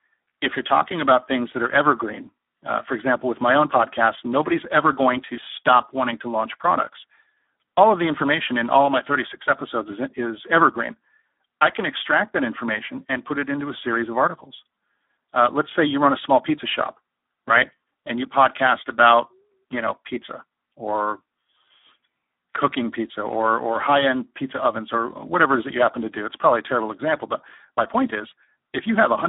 If you're talking about things that are evergreen, uh, for example, with my own podcast, nobody's ever going to stop wanting to launch products. All of the information in all of my 36 episodes is, is evergreen. I can extract that information and put it into a series of articles. Uh, let's say you run a small pizza shop, right? And you podcast about, you know, pizza or cooking pizza or or high end pizza ovens or whatever it is that you happen to do. It's probably a terrible example, but my point is, if you have hundred